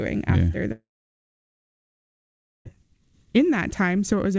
doing after yeah. in that time. So it was a